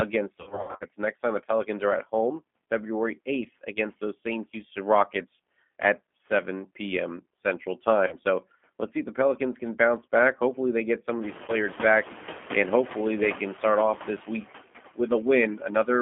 against the Rockets. Next time the Pelicans are at home, February 8th against those same Houston Rockets at 7 p.m. Central Time. So let's see if the Pelicans can bounce back. Hopefully, they get some of these players back, and hopefully, they can start off this week with a win. Another